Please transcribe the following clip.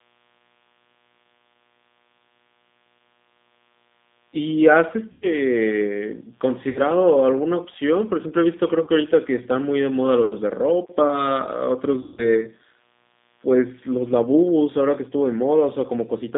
¿Y has este considerado alguna opción? Por ejemplo, he visto, creo que ahorita que están muy de moda los de ropa, otros de, pues, los labubus, ahora que estuvo de moda, o sea, como cositas